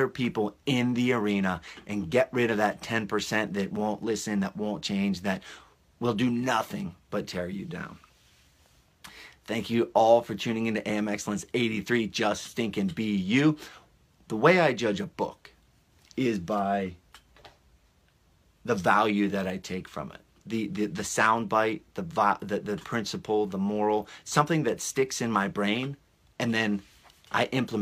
people in the arena, and get rid of that 10% that won't listen, that won't change, that will do nothing but tear you down. Thank you all for tuning into AM Excellence 83. Just stinking be you the way I judge a book is by the value that I take from it. The, the, the sound bite, the, the, the principle, the moral, something that sticks in my brain and then I implement